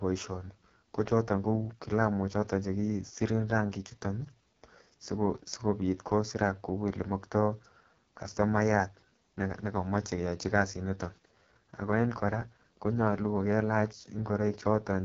boishoni ko choton kou kilamok choton chekisiren ranki chuton sikopit kosirak kou ole mokto kastomayat nekomoche keyochi kasit niton ako en koraa konyolu kokelach ingoroik choton